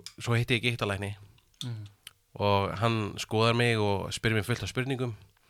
svo hitti ég giktalækni mm og hann skoðar mig og spyr mér fullt af spurningum